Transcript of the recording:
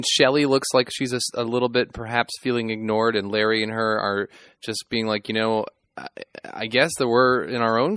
Shelly looks like she's a, a little bit perhaps feeling ignored, and Larry and her are just being like, you know, I guess that we're in our own